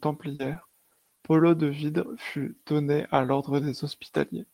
templières, Palau-de-Vidre fut donnée à l'Ordre des Hospitaliers.